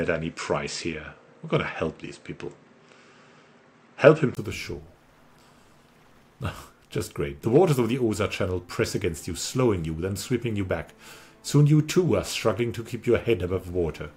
at any price here. We're gonna help these people. Help him to the shore. Just great. The waters of the Oza Channel press against you, slowing you, then sweeping you back. Soon you too are struggling to keep your head above water.